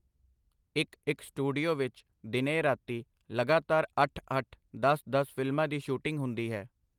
ਇਕ-ਇਕ studio ਵਿਚ ਦਿਨੇਂ-ਰਾਤੀਂ ਲਗਾਤਾਰ ਅੱਠ-ਅੱਠ, ਦਸ-ਦਸ ਫਿਲਮਾਂ ਦੀ ਸ਼ੂਟਿੰਗ ਹੁੰਦੀ ਹੈ.